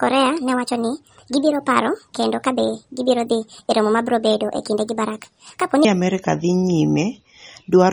Korea ni e owacho nii gibiro paro kenido kabe gibiro dhi e romo ma biro bedo e kinide giBarak, ka po nii Amerka dhi niyime dwaro